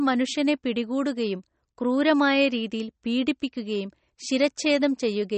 മനുഷ്യനെ പിടികൂടുകയും ക്രൂരമായ രീതിയിൽ പീഡിപ്പിക്കുകയും ശിരഛേദം ചെയ്യുകയും